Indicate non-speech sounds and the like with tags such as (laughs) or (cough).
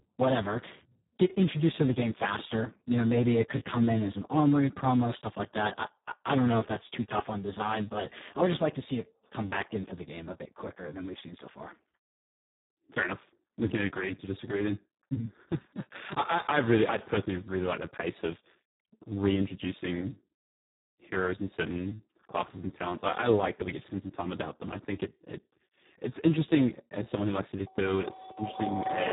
whatever get introduced to the game faster. You know, maybe it could come in as an armory promo, stuff like that. I, I don't know if that's too tough on design, but I would just like to see it come back into the game a bit quicker than we've seen so far. Fair enough. We mm-hmm. can agree to disagree then. Mm-hmm. (laughs) I, I really, I personally really like the pace of reintroducing heroes and certain classes and talents. I, I, like that we get to spend some time without them. I think it it it's interesting as someone who likes to deck build. It's interesting